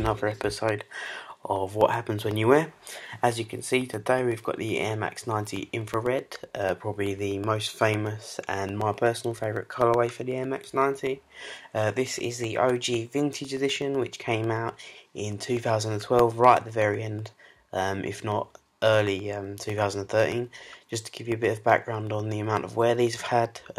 another episode of what happens when you wear. As you can see today we've got the Air Max 90 infrared, uh, probably the most famous and my personal favourite colourway for the Air Max 90. Uh, this is the OG vintage edition which came out in 2012 right at the very end, um, if not early um, 2013. Just to give you a bit of background on the amount of wear these have had,